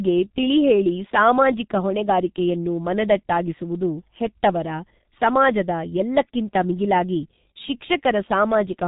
ತಿಳಿಹೇಳಿ ಸಾಮಾಜಿಕ ಹೊಣೆಗಾರಿಕೆಯನ್ನು ಮನದಟ್ಟಾಗಿಸುವುದು ಹೆತ್ತವರ, ಸಮಾಜದ ಎಲ್ಲಕ್ಕಿಂತ ಮಿಗಿಲಾಗಿ ಶಿಕ್ಷಕರ ಸಾಮಾಜಿಕ